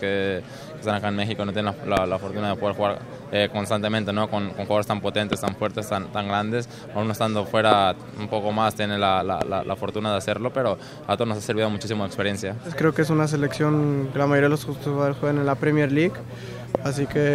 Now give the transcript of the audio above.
que, están acá en México no tienen la, fortuna de poder jugar eh, constantemente ¿no? Con, jugadores tan potentes, tan fuertes, tan, grandes. Aún estando fuera un poco más, tiene la, fortuna de hacerlo, pero a todos nos ha servido muchísimo experiencia. Pues creo que es una selección, que la mayoría de los jugadores juegan en la Premier League. Así que,